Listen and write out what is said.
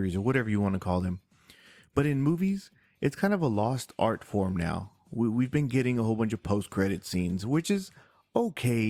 or whatever you want to call them. But in movies, it's kind of a lost art form now. We, have been getting a whole bunch of post credit scenes, which is okay,